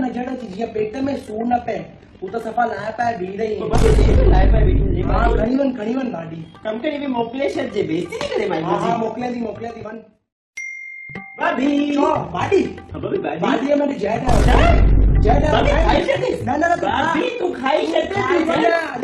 नजर जी जीअं पेट में सूर न पे तू तो सफ़ा लाया पाए बीह रही तो भाभी लाइ पाए हां एकदम घनी वन भाडी कम भी मोकले छे जे बेइज्जती नी करे भाई हां मोकले दी मोकले दी वन भाभी चो भाडी हां भाभी भाडी भाडी है मेरी जयदा जयदा भाभी खाई छे दी ना ना भाभी तू खाई छे तू भाई